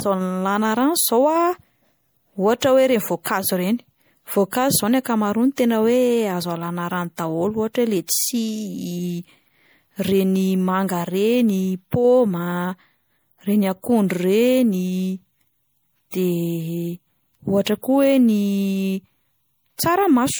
azo analana rano zao a: ohatra hoe ireny voankazo ireny, voankazo zao ny ankamaroany tena hoe azo alana rano daholo ohatra hoe ledsy, reny manga reny, paoma, reny akondro reny, de ohatra koa hoe ny tsaramaso,